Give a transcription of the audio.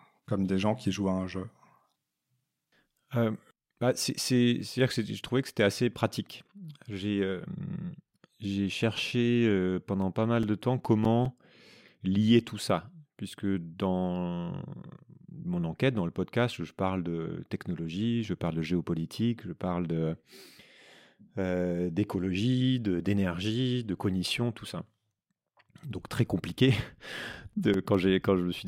comme des gens qui jouent à un jeu euh, bah, C'est-à-dire que je trouvais que c'était assez pratique. J'ai cherché pendant pas mal de temps comment lier tout ça, puisque dans mon enquête, dans le podcast, je parle de technologie, je parle de géopolitique, je parle de d'écologie, d'énergie, de cognition, tout ça. Donc très compliqué. De, quand j'ai quand je me suis